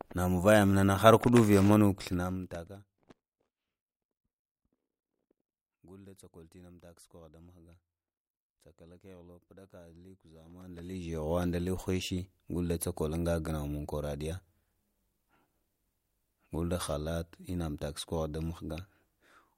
na manŋ vana na munŋnana ko kuɗuko viaya munvana manana thlana umtaka ghul da cakdo inna umtako suko ho da mughga, cakala kahelo paɗaka li kuzama da li zuha da le hashe anda da cakolo anza ghanewa manŋ kwaraŋiya ghul da halta sukdo da mughga